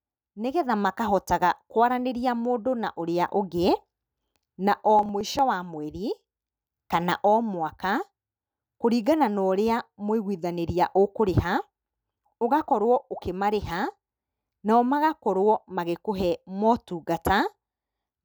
nĩgetha makahotaga kwaranĩria mũndũ na ũrĩa ũngĩ. Na o mũico wa mweri kana o mwaka kũringana na ũrĩa mwaiguithanĩria ũkũrĩha ũgakorwo ũkĩmarĩha nao magakorwo magĩkũhe motungata